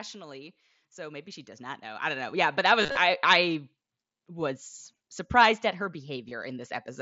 rationally, so maybe she does not know. I don't know. Yeah, but that was I. I was surprised at her behavior in this episode.